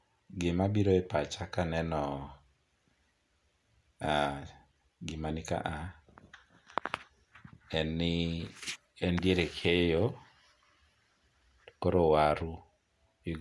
gima biro e pacha kaneno eh, gima nikaa, en ni en diere keyo to koro waru